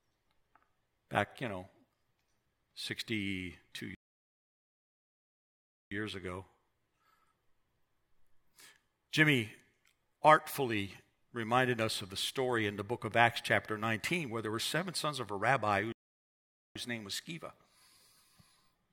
Back, you know, 62 years ago. Jimmy artfully reminded us of the story in the book of Acts, chapter 19, where there were seven sons of a rabbi whose name was Sceva.